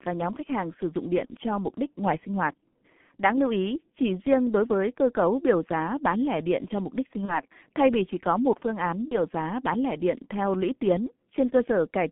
và nhóm khách hàng sử dụng điện cho mục đích ngoài sinh hoạt. Đáng lưu ý, chỉ riêng đối với cơ cấu biểu giá bán lẻ điện cho mục đích sinh hoạt, thay vì chỉ có một phương án biểu giá bán lẻ điện theo lũy tiến, trên cơ sở cải